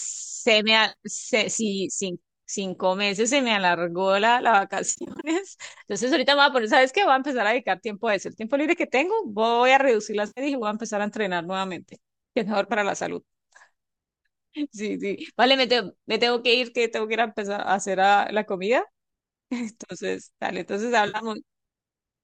se me, a- se, sí, cin- cinco meses se me alargó la, las vacaciones. Entonces ahorita me voy a poner, ¿sabes qué? Voy a empezar a dedicar tiempo a eso. El tiempo libre que tengo, voy a reducir la serie y voy a empezar a entrenar nuevamente, que es mejor para la salud. Sí, sí. Vale, me, te- me tengo que ir, que tengo que ir a empezar a hacer a- la comida. Entonces, dale, entonces hablamos.